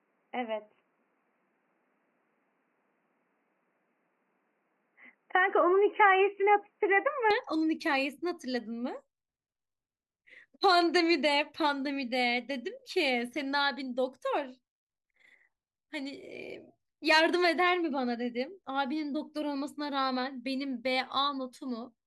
Evet. Kanka onun hikayesini hatırladın mı? Onun hikayesini hatırladın mı? Pandemide, pandemide dedim ki senin abin doktor. Hani e, yardım eder mi bana dedim. Abinin doktor olmasına rağmen benim BA notumu